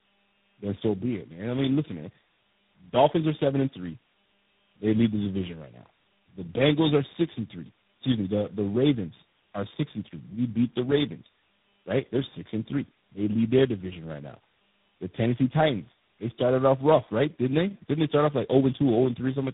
then so be it, man. I mean, listen, man. Dolphins are seven and three. They lead the division right now. The Bengals are six and three. Excuse me. The the Ravens are six and three. We beat the Ravens, right? They're six and three. They lead their division right now. The Tennessee Titans, they started off rough, right? Didn't they? Didn't they start off like 0 and 2, 0 and 3, something like